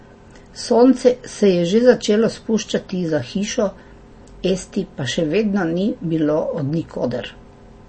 Sonce se je že začelo spuščati za hišo, Esti pa še vedno ni bilo od nikoder.